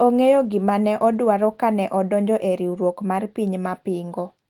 ong'eyo gima ne odwaro kane odonjo e riwruok mar piny ma pingo.